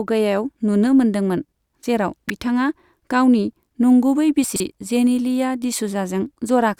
गयायाव नुनो मोनदोंमोन, जेराव बिथाङा गावनि नंगुबै बिसि जेनेलिया डिसूजाजों जरा